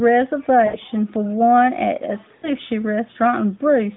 reservation for one at a sushi restaurant in